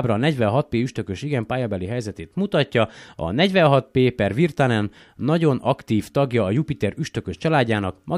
a 46P üstökös igen pályabeli helyzetét mutatja. A 46P per Virtanen nagyon aktív tagja a Jupiter üstökös családjának,